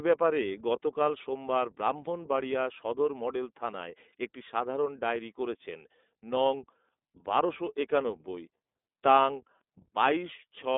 ব্যাপারে গতকাল সোমবার ব্রাহ্মণবাড়িয়া সদর মডেল থানায় একটি সাধারণ ডায়েরি করেছেন নং. বারোশো একানব্বই তাং. বাইশ ছয়